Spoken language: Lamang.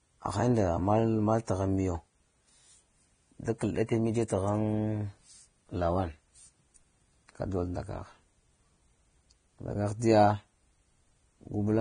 ha unda mal mal tahaŋ miyo, da kəla ɗa ta miyo da təhaŋ ŋ, lawan, kagol nda kagha, daga ahdiya, gu bulam